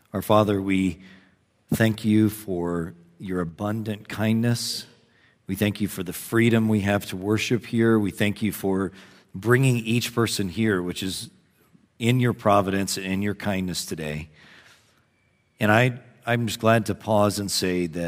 Our Father, we thank you for your abundant kindness. We thank you for the freedom we have to worship here. We thank you for bringing each person here, which is in your providence and in your kindness today. And I, I'm just glad to pause and say that